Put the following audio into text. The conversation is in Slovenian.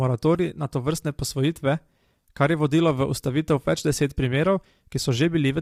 moratorij na tovrstne posvojitve, kar je vodilo v ustavitev več deset primerov, ki so že bili v